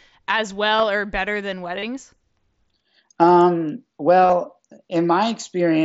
as well or better than weddings? Um, well, in my experience,